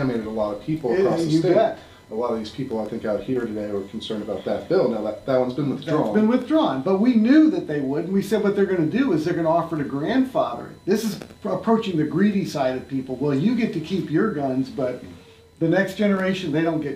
animated a lot of people across it, the you state. Bet a lot of these people I think out here today were concerned about that bill. Now that, that one's been withdrawn. has been withdrawn, but we knew that they would. And we said what they're going to do is they're going to offer to grandfather This is approaching the greedy side of people. Well, you get to keep your guns, but the next generation, they don't get